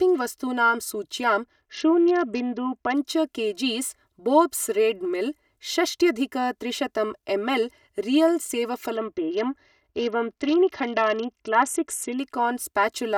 वस्तूनां सूच्यां शून्य बिन्दु पञ्च K Gs Bob's Red Mill, षष्ट्यधिक त्रिशतं एम् एल् रियल् सेवफलम् पेयम् एवं त्रीणि खण्डानि क्लासिक् सिलिकोन् स्पाचुला